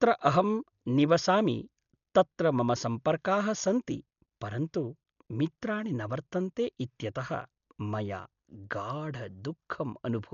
अहं निवसामि तत्र मम सम्पर्काः सन्ति, परन्तु मित्राणि न वर्तन्ते इत्यतः मया गाढदुःखम् अनुभूयते।